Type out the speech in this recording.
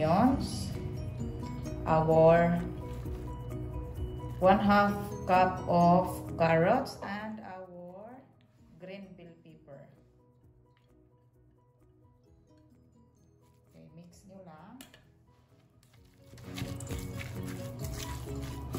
onions our one half cup of carrots and our green bell pepper. Okay, mix nyo lang.